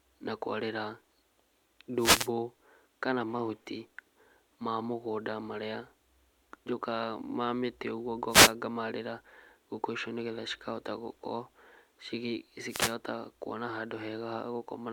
na kwarĩra ndumbo kana mahuti ma mũgũnda maria ma mĩtĩ ũgũo ngoka ngamarĩra ngũkũ icio nĩgetha cikahota gũkorwo cikĩhota kuona handũ hega ha gũkoma